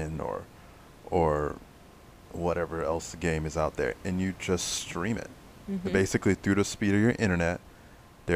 or or whatever else the game is out there, and you just stream it. Mm-hmm. Basically, through the speed of your internet,